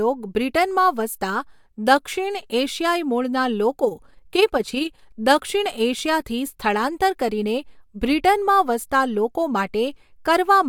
પ્રયોગ બ્રિટનમાં વસતાં દક્ષિણ એશિયાઈ મૂળના લોકો કે પછી દક્ષિણ એશિયાથી સ્થળાંતર કરીને બ્રિટનમાં વસતાં લોકો માટે કરવામાં